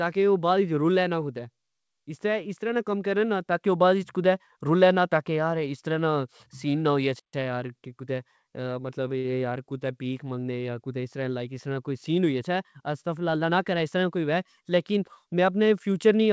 تاکہ او بعد اچ رلہ نا کتھہ اس طرع نا کم کرن نا تاکہ او بعد اچ کرہ رلہ نا تاکہ یار اس طرع نا سین نا یوئی گچھے کتہ مطلب کتھہ پیک منگنے یا کوئی اس طرع نا سین ہوئی گچھہ استغفراللہ اللہ نا کرہ اس طرع کوئی ہووہ لیکن میں اپنے فیوچر نی